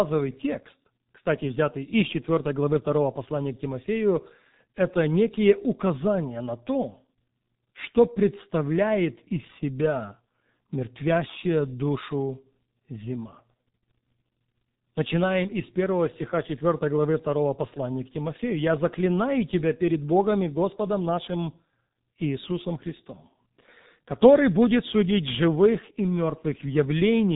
базовый текст, кстати, взятый из 4 главы 2 послания к Тимофею, это некие указания на то, что представляет из себя мертвящая душу зима. Начинаем из первого стиха 4 главы 2 послания к Тимофею. «Я заклинаю тебя перед Богом и Господом нашим Иисусом Христом, который будет судить живых и мертвых в явлении